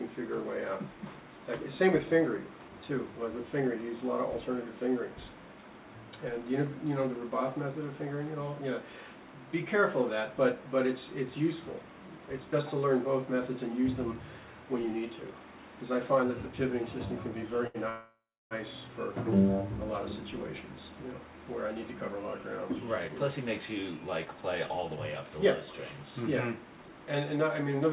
can figure a way out. same with fingering too. Like with fingering, you use a lot of alternative fingerings. And you know, you know the Rabbath method of fingering at all? Yeah. Be careful of that, but, but it's, it's useful. It's best to learn both methods and use them when you need to. Because I find that the pivoting system can be very nice for a lot of situations, you know, where I need to cover a lot of ground. Right. Plus, he makes you like play all the way up the yeah. low strings. Mm -hmm. Yeah. And, and I mean, another